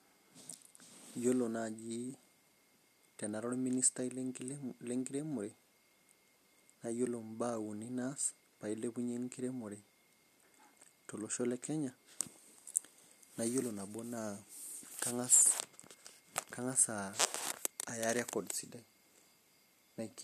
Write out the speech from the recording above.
Yiolo naji tenara orministai lenkiremore naa yiolo mbaa uni naas pailepunyie enkiremore tolosho lekenya naa yiolo enedukuya naa kangas , kangas aya record sidai , napik